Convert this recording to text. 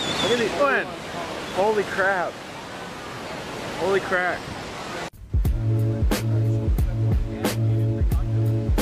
Look at they, doing? Holy crap. Holy crap.